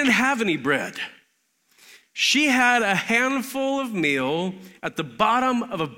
didn't have any bread. She had a handful of meal at the bottom of a